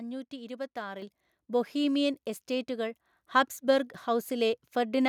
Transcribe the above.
ആയിരത്തിഅഞ്ഞൂറ്റിഇരുപത്താറില്‍, Bohemian എസ്റ്റേറ്റുകൾ Habsburg ഹൗസിലെ Ferdinand